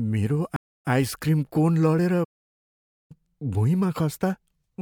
मेरो ice cream cone लडेर भुइँमा खस्ता